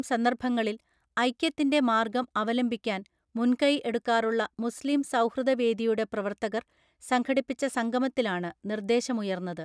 സന്ദർഭങ്ങളിൽ ഐക്യത്തിൻ്റെ മാർഗം അവലംബിക്കാൻ മുൻകൈ എടുക്കാറുള്ള മുസ്ലിം സൗഹൃദ വേദിയുടെ പ്രവർത്തകർ സംഘടിപ്പിച്ച സംഗമത്തിലാണ് നിർദേശമുയർന്നത്